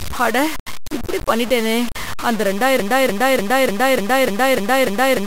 அட! இப்படி பண்ணிட்டேனே ! அந்த இரண்டாயிரம்